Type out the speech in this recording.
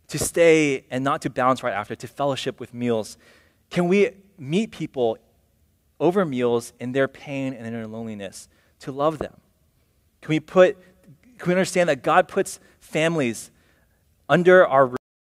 to stay and not to bounce right after, to fellowship with meals? Can we meet people over meals in their pain and in their loneliness, to love them? Can we put can we understand that God puts families under our